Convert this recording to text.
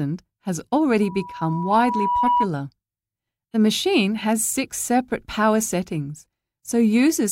has already become widely popular. The machine has six separate power settings, so users